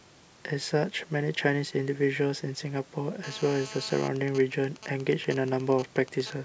as such many Chinese individuals in Singapore as well as the surrounding region engage in a number of practices